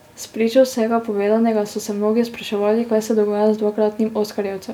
Spričo vsega povedanega so se mnogi spraševali, kaj se dogaja z dvakratnim oskarjevcem.